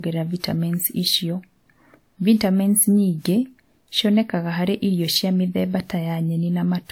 kuongerera vitamins icio, vitamins nyingĩ cionekaga harĩ irio cia mĩthemba ta ya nyeni na